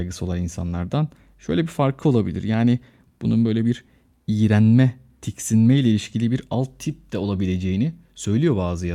kaygısı olan insanlardan şöyle bir farkı olabilir. Yani bunun böyle bir iğrenme tiksinme ile ilişkili bir alt tip de olabileceğini söylüyor bazı